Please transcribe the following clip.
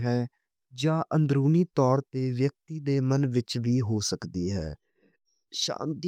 ہے۔ جا اندرونی طور تے ویکتی دے من وچ وی ہو سکدی ہے۔ شانتی